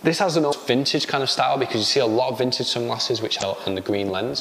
This has an almost vintage kind of style because you see a lot of vintage sunglasses which tortoiseshell and the green lens.